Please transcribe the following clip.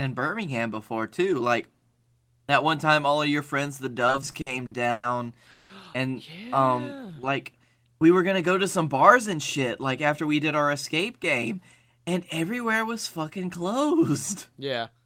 in Birmingham before too. Like that one time, all of your friends, the Doves, came down, and yeah. um, like we were gonna go to some bars and shit, like after we did our escape game, and everywhere was fucking closed. Yeah.